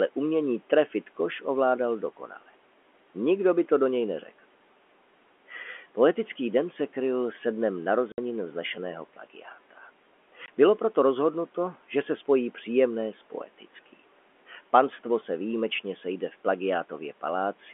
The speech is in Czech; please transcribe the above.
umění trefit koš ovládal dokonale. Nikdo by to do něj neřekl. Poetický den se kryl se dnem narozenin vznešeného plagiáta. Bylo proto rozhodnuto, že se spojí příjemné s poetickým. Panstvo se výjimečně sejde v plagiátově paláci,